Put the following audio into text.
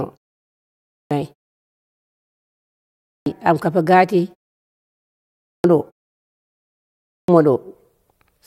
kapɨmai am kape gati moɗo modo